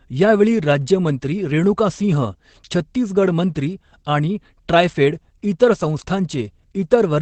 यावेळी राज्यमंत्री रेणुका सिंह, छत्तीसगड मंत्री आणि ट्रायफेड इतर संस्थांचे इतर